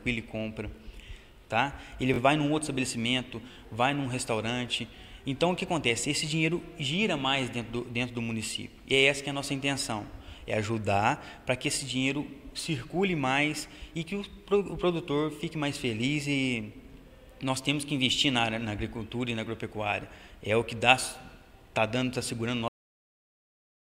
e compra, tá? Ele vai num outro estabelecimento, vai num restaurante. Então o que acontece? Esse dinheiro gira mais dentro do, dentro do município. E é essa que é a nossa intenção, é ajudar para que esse dinheiro circule mais e que o, produtor fique mais feliz e nós temos que investir na, na agricultura e na agropecuária. É o que dá está dando, está segurando o nosso